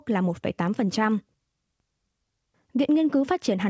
là 1,8%. Viện Nghiên cứu Phát triển Hàn